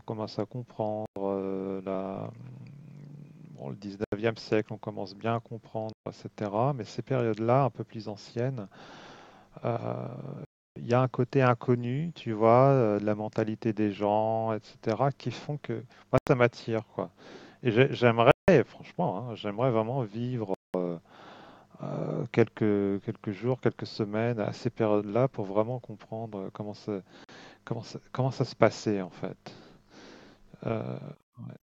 commence à comprendre. euh, la, bon, le 19e siècle, on commence bien à comprendre, etc. Mais ces périodes-là, un peu plus anciennes. Euh, Il y a un côté inconnu, tu vois, euh, de la mentalité des gens, etc., qui font que moi, ça m'attire, quoi. Et j'ai- j'aimerais, franchement, hein, j'aimerais vraiment vivre euh, euh, quelques, quelques jours, quelques semaines à ces périodes-là pour vraiment comprendre comment ça, comment ça, comment ça se passait, en fait. Euh,